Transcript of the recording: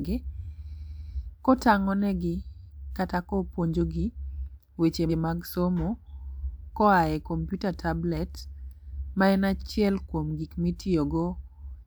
kotang'o ne gi kata kopuonjo gi weche mag somo koae komputa tablet ma en achiel kuom gik mitiyo go